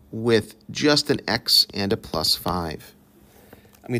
with just an x and a plus 5. I'm going